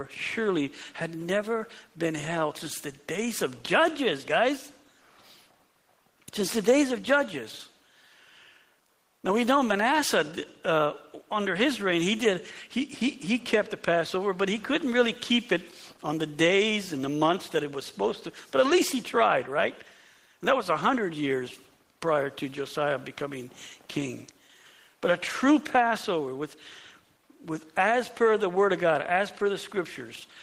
surely had never been held since the days of Judges, guys. Since the days of Judges. Now we know Manasseh, uh, under his reign, he did he, he he kept the Passover, but he couldn't really keep it on the days and the months that it was supposed to. But at least he tried, right? And that was hundred years prior to Josiah becoming king. But a true Passover with with as per the Word of God, as per the Scriptures,